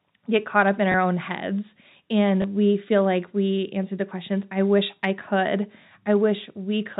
get caught up in our own heads and we feel like we answered the questions I wish I could. I wish we